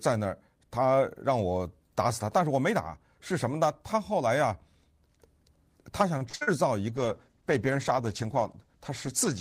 在那儿，他让我打死他，但是我没打，是什么呢？他后来呀，他想制造一个被别人杀的情况，他是自